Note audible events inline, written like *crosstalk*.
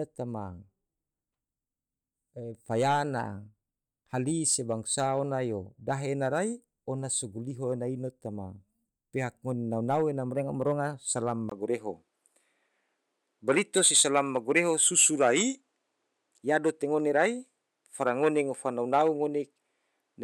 tama *hesitation* fayana hali sebangsao nayo gahe ena rai ona suguliho ena ino tama pihak ngone nau nau ena mrenga mronga salam bagureho, balito sesalam bagureho susu lai yado te ngone rai fara ngone ngofa nau nau ngone